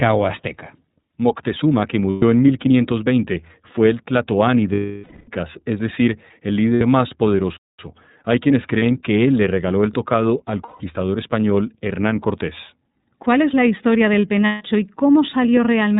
o azteca. Moctezuma, que murió en 1520, fue el Tlatoani de mexicas, es decir, el líder más poderoso. Hay quienes creen que él le regaló el tocado al conquistador español Hernán Cortés. ¿Cuál es la historia del penacho y cómo salió realmente